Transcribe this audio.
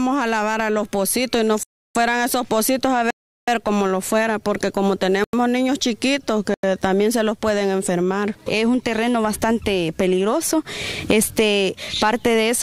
vamos a lavar a los pocitos y no fueran esos pocitos a ver cómo lo fuera, porque como tenemos niños chiquitos que también se los pueden enfermar. Es un terreno bastante peligroso. Este, parte de eso